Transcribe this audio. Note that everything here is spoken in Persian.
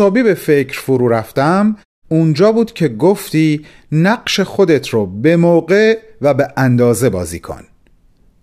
به فکر فرو رفتم اونجا بود که گفتی نقش خودت رو به موقع و به اندازه بازی کن